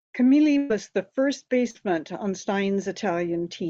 Camilli was the first baseman on Stein's Italian